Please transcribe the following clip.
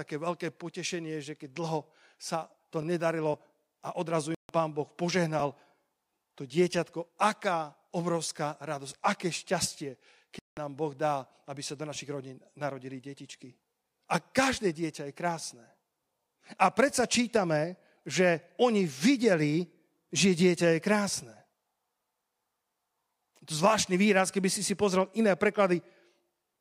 také veľké potešenie, že keď dlho sa to nedarilo a odrazu im pán Boh požehnal to dieťatko, aká obrovská radosť, aké šťastie, keď nám Boh dá, aby sa do našich rodín narodili detičky. A každé dieťa je krásne. A predsa čítame, že oni videli, že dieťa je krásne. To zvláštny výraz, keby si si pozrel iné preklady,